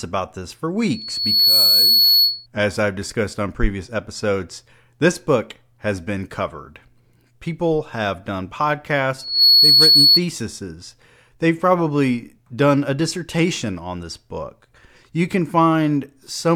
about this for weeks because, as I've discussed on previous episodes, this book has been covered. People have done podcasts, they've written theses, they've probably done a dissertation on this book you can find so